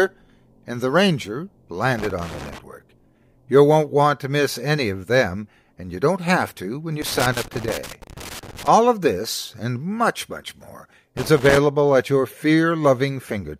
and The Ranger, landed on the network. You won't want to miss any of them, and you don't have to when you sign up today. All of this, and much, much more, is available at your fear loving fingertips